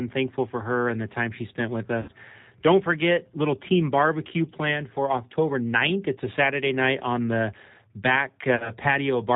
Thankful for her and the time she spent with us. Don't forget, little team barbecue planned for October 9th. It's a Saturday night on the back uh, patio of